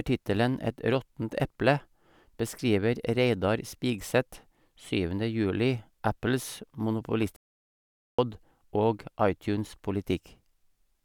tittelen "Et råttent eple" beskriver Reidar Spigseth 7. juli Apples monopolistiske iPod- og iTunes-politikk.